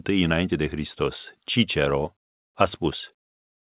I înainte de Hristos, Cicero, a spus –